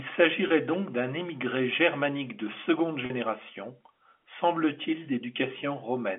s'agirait donc d'un émigré germanique de seconde génération, semble-t-il d'éducation romaine.